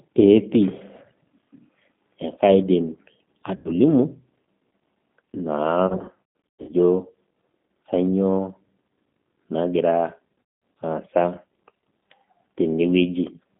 Ee pii ekaidim atolimu naa ajo kainyoo nagira aasa tenewueji,